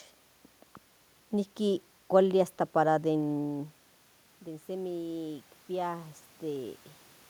nijki kuali hasta para semiikpia